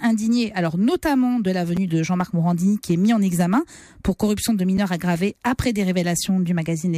indignée alors notamment de la venue de Jean-Marc Morandini qui est mis en examen pour corruption de mineurs aggravé après des révélations du magazine